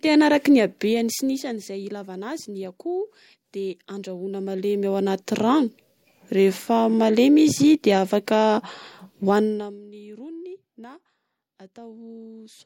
Tetehana araka ny habeany sy ny isany izay ilavana azy ny akoho. Andrahoana malemy ao anaty rano. Rehefa malemy izy de afaka hoanina amin'ny rony na atao